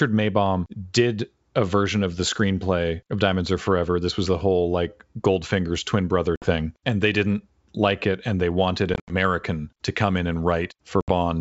Maibaum did a version of the screenplay of Diamonds Are Forever. This was the whole like Goldfinger's twin brother thing, and they didn't like it, and they wanted an American to come in and write for Bond